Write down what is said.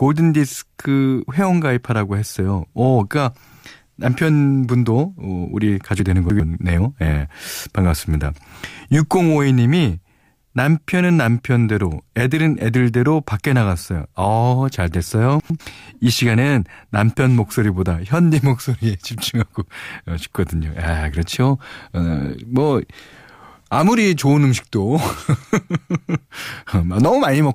골든 디스크 회원 가입하라고 했어요. 어, 그니까 남편분도 어, 우리 가족이 되는 거네요. 예. 반갑습니다. 6052님이 남편은 남편대로, 애들은 애들대로 밖에 나갔어요. 어, 잘 됐어요. 이 시간엔 남편 목소리보다 현디 목소리에 집중하고 어, 싶거든요. 아, 그렇죠. 어, 뭐, 아무리 좋은 음식도 어, 뭐 너무 많이